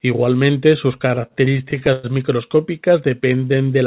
Igualmente, sus características microscópicas dependen de